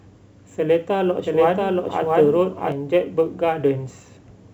Seletar Lodge One Arthur Road and Jedburgh Gardens